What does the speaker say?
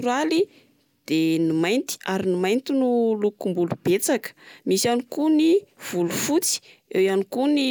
natoraly de ny mainty ary ny mainty no lokom-bolo betsaka. Misy ihany koa ny volofotsy, eo ihany koa ny